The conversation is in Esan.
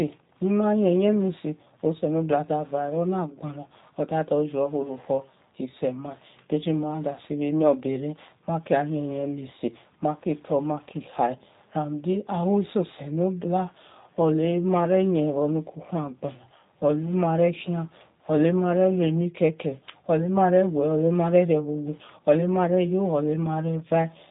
mayyenmhiwsi oselobiq davale ona gbona do yu bho yu bho luko nosemhan bhebi mada sible mbere ramude ahie ososelobua olimarhey otmhotonagbona ahuoselobu olimare yo olimare va otimaye wel olimaya mo bho bhe